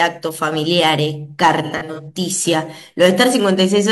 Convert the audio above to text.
actos familiares, carta, noticia. Lo de estar 56 horas